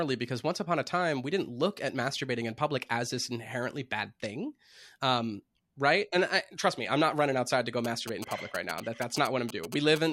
because once upon a time we didn't look at masturbating in public as this inherently bad thing. Um, right? And I, trust me, I'm not running outside to go masturbate in public right now. That that's not what I'm doing. We live in